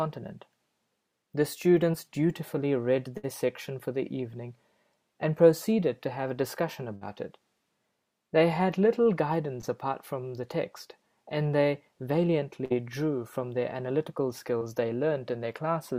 subcontinent. The students dutifully read their section for the evening and proceeded to have a discussion about it. They had little guidance apart from the text, and they valiantly drew from their analytical skills they learnt in their classes